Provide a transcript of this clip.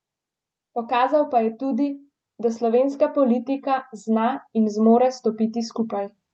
Pokazal pa je tudi, da slovenska politika zna in zmore stopiti skupaj.